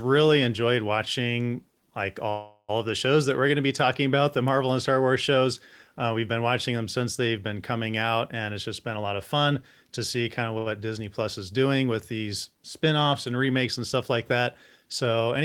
really enjoyed watching like all of the shows that we're going to be talking about, the Marvel and Star Wars shows. Uh, we've been watching them since they've been coming out, and it's just been a lot of fun to see kind of what Disney Plus is doing with these spin offs and remakes and stuff like that. So,